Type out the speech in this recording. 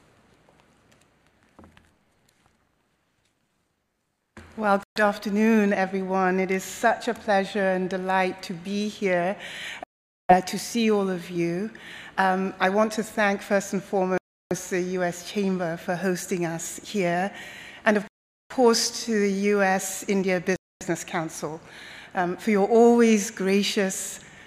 Well, good afternoon, everyone. It is such a pleasure and delight to be here, uh, to see all of you. Um, I want to thank, first and foremost, the U.S. Chamber for hosting us here, and of course to the U.S. India Business Council um, for your always gracious